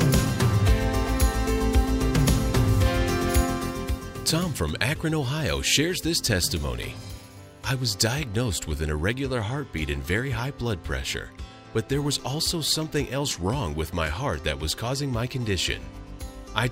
Tom from Akron, Ohio shares this testimony. I was diagnosed with an irregular heartbeat and very high blood pressure, but there was also something else wrong with my heart that was causing my condition. I